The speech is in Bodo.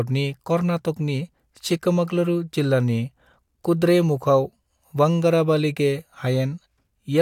भारतनि कर्नाटकनि चिक्कमगलुरु जिल्लानि कुद्रेमुखआव बंगराबालिगे हायेन,